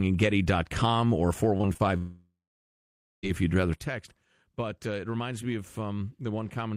armstrongandgetty.com or 415 if you'd rather text. But uh, it reminds me of um, the one commenta-